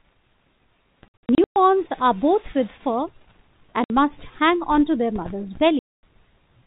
Newborns are both with fur and must hang onto their mother's belly.